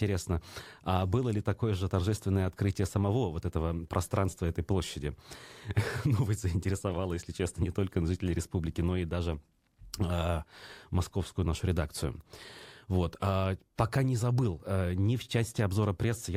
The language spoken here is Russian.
интересно, а было ли такое же торжественное открытие самого вот этого пространства, этой площади? Новость ну, заинтересовала, если честно, не только жителей республики, но и даже а, московскую нашу редакцию. Вот. А, пока не забыл, э, не в части обзора прессы я